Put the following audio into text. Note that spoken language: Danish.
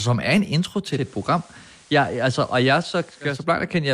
som er en intro til et program. Jeg, altså, og jeg så, jeg, så blankt kan jeg